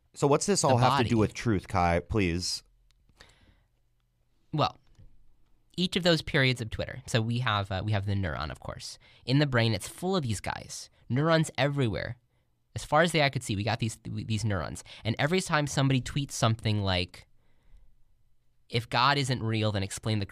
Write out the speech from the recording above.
So what's this all have body. to do with truth, Kai? Please. Well, each of those periods of Twitter. So we have uh, we have the neuron, of course, in the brain. It's full of these guys. Neurons everywhere as far as the eye could see, we got these these neurons. And every time somebody tweets something like, "If God isn't real, then explain the